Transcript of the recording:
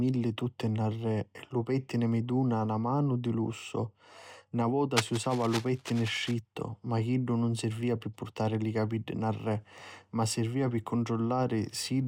tutti narrè e lu pettini mi duna na manu di lussu. Na vota si usava lu pettini strittu, ma chiddu nun sirvia pi purtariti li capiddi narrè ma sirvia pi cuntrullari siddu